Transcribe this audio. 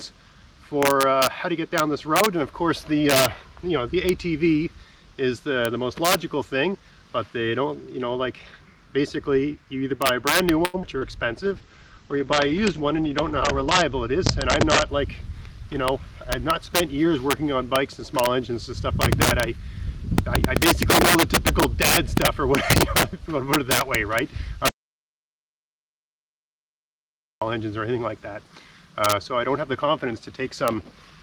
for uh, how to get down this road. And of course, the uh, you know, the ATV is the, the most logical thing, but they don't, you know, like basically you either buy a brand new one, which are expensive, or you buy a used one and you don't know how reliable it is. And I'm not like, you know, I've not spent years working on bikes and small engines and stuff like that. I, I, I basically know the typical dad stuff or what, you know, put it that way, right? Uh, small engines or anything like that. Uh, so I don't have the confidence to take some,